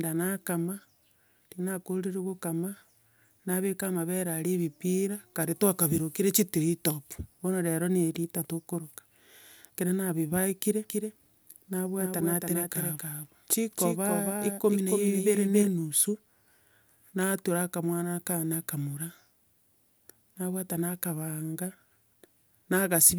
nakama, riria nakora kokama, nabeka amabere aria ebipira, kare twakabirokirie chitiritop, beno rero ne erita tokoroka. Ekero nabibakire, nabwata natereka abwo, chikoba ikomi na ibere na enusu, natura akamwana kane akamura, nabwata nakabanga, nagasibia